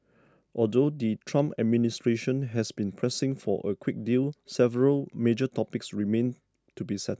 although the Trump administration has been pressing for a quick deal several major topics remain to be settled